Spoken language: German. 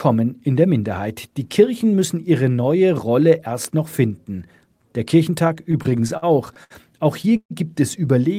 Willkommen in der Minderheit. Die Kirchen müssen ihre neue Rolle erst noch finden. Der Kirchentag übrigens auch. Auch hier gibt es